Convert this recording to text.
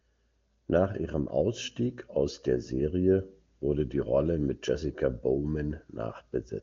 Nach ihrem Ausstieg aus der Serie wurde die Rolle mit Jessica Bowman nachbesetzt.